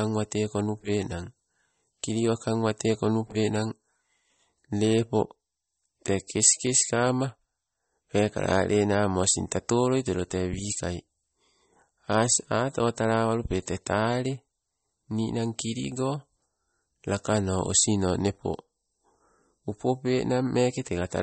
wate konupenang. Kili wakang wate konnu penang lepo tee keskes kama, pekala alenamo asin, tatoloi tolo wikai, as atotala walupe, te tale ninang kiligo, lakano osino nepo upopen nang meke teka tala